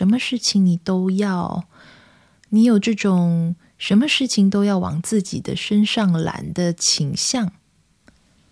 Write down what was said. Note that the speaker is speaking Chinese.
么事情你都要，你有这种什么事情都要往自己的身上揽的倾向。